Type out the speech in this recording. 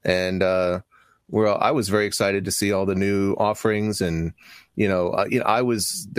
and uh, I was very excited to see all the new offerings and you know, uh, you know I was